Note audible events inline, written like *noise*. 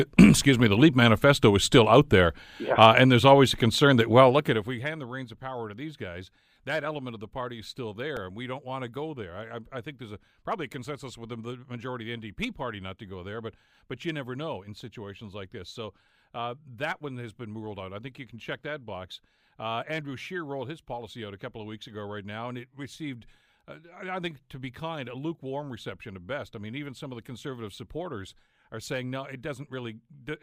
that, *clears throat* excuse me, the LEAP manifesto is still out there. Yeah. Uh, and there's always a concern that, well, look at if we hand the reins of power to these guys, that element of the party is still there, and we don't want to go there. I, I, I think there's a, probably a consensus with the, majority of the NDP party not to go there, but, but you never know in situations like this. So uh, that one has been ruled out. I think you can check that box. Uh, Andrew Scheer rolled his policy out a couple of weeks ago right now, and it received received, uh, I think, to be kind, a lukewarm reception at best. I mean, even some of the conservative supporters are saying no, it doesn't really, it